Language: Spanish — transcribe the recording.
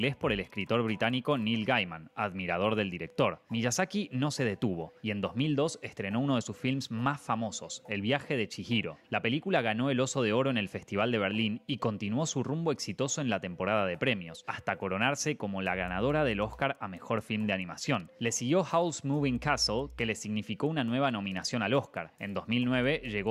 por el escritor británico Neil Gaiman, admirador del director. Miyazaki no se detuvo y en 2002 estrenó uno de sus films más famosos, El viaje de Chihiro. La película ganó el Oso de Oro en el Festival de Berlín y continuó su rumbo exitoso en la temporada de premios, hasta coronarse como la ganadora del Oscar a Mejor Film de Animación. Le siguió Howl's Moving Castle, que le significó una nueva nominación al Oscar. En 2009 llegó